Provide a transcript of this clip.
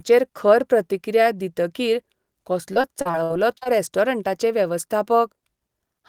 खर प्रतिक्रिया दितकीर कसलो चाळवलो तो रेस्टॉरंटाचे वेवस्थापक.